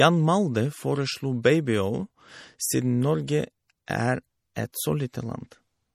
Jan Malde foreslo "Babyoil", siden Norge er et så lite land.